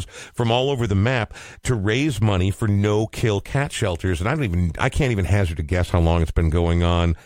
from all over the map to raise money for no kill cat shelters. And I don't even, I can't even hazard a guess how long it's been going on.